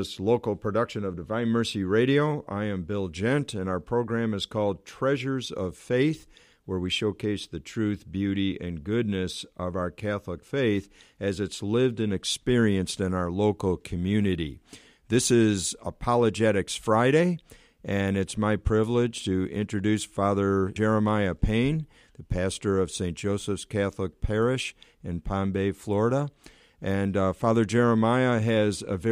this local production of Divine Mercy Radio. I am Bill Gent, and our program is called Treasures of Faith, where we showcase the truth, beauty, and goodness of our Catholic faith as it's lived and experienced in our local community. This is Apologetics Friday, and it's my privilege to introduce Father Jeremiah Payne, the pastor of St. Joseph's Catholic Parish in Palm Bay, Florida. And uh, Father Jeremiah has a